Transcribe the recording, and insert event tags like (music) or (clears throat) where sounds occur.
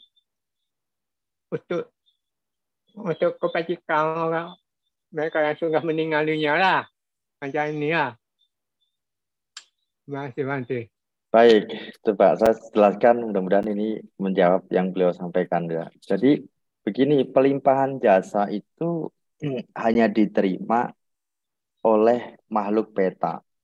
untuk untuk kebajikan orang mereka yang sudah meninggal dunia lah macam ini ya. Terima kasih Bante. Baik, coba saya jelaskan mudah-mudahan ini menjawab yang beliau sampaikan ya. Jadi begini pelimpahan jasa itu (clears throat) hanya diterima oleh makhluk peta.